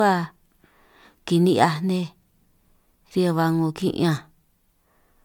kini'hiaj nej riñan ba 'ngo ki'ñanj